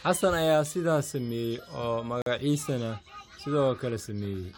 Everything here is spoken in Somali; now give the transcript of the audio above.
Xassan ayaa sidaas sameeyay oo magaciisana sidoo kale sameeyay.”